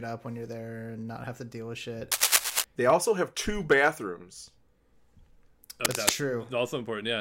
it up when you're there and not have to deal with shit. They also have two bathrooms. Oh, that's, that's, true. Also important, yeah.